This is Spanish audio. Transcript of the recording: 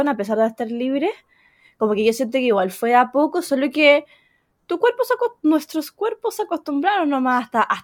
a pesar de estar libre. Como que yo siento que igual fue a poco, solo que tu cuerpo se nuestros cuerpos se acostumbraron nomás hasta, hasta